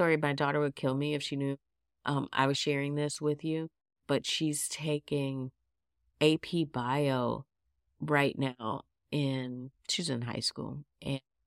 story. My daughter would kill me if she knew um, I was sharing this with you, but she's taking AP bio right now in she's in high school and